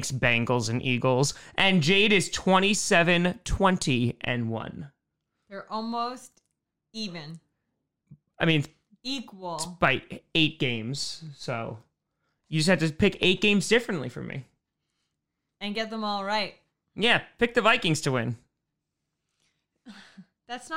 Bengals and Eagles. And Jade is 27, 20, and 1. They're almost even. I mean, equal by eight games. So you just have to pick eight games differently for me and get them all right. Yeah, pick the Vikings to win. That's